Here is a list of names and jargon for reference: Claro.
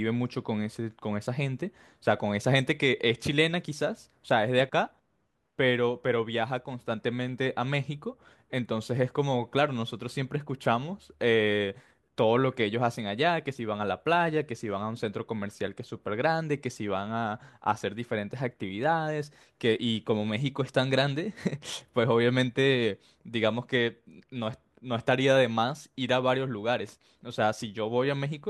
mucho con ese, con esa gente, o sea, con esa gente que es chilena quizás, o sea, es de acá pero, pero viaja constantemente a México. Entonces es como, claro, nosotros siempre escuchamos eh, todo lo que ellos hacen allá, que si van a la playa, que si van a un centro comercial que es súper grande, que si van a, a hacer diferentes actividades, que, y como México es tan grande, pues obviamente digamos que no, es- no estaría de más ir a varios lugares. O sea, si yo voy a México,